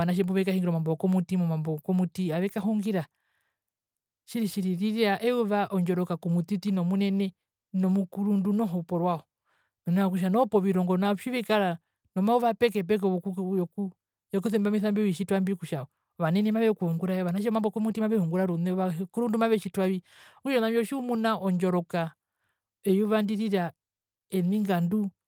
vanatje puvekahingira omambo wokomuti momambo wokomuti avekahungira tjiri tjiri ririra eyuva ondjoroka komutiti nomunene nomukurundu noho porwao mena kutja nopovirongo nao otjivikara nomauva peke peke woku sembamisa imbi ovitjitwa mbi kutja ovanene mavekungurae ovanatje omambo wokomuti maveungura rune ovakurundu mavetjitwavi okutja ona ndjo otjiumuna ondjoroka euva ndirira eningandu